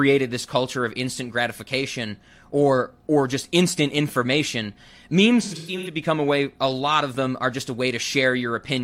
created this culture of instant gratification or or just instant information. Memes have seemed to become a way. A lot of them are just a way to share your opinion